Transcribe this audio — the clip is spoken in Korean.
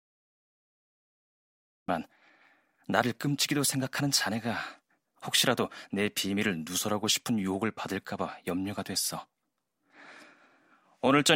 들었지만 나를 끔찍이도 생각하는 자네가 혹시라도 내 비밀을 누설하고 싶은 유혹을 받을까봐 염려가 됐어. 오늘 저녁